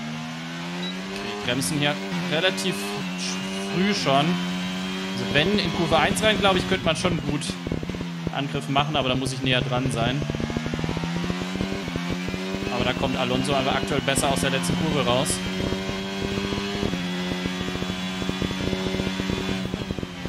wir sind hier relativ früh schon. Also wenn in Kurve 1 rein, glaube ich, könnte man schon gut Angriff machen, aber da muss ich näher dran sein. Aber da kommt Alonso aber aktuell besser aus der letzten Kurve raus.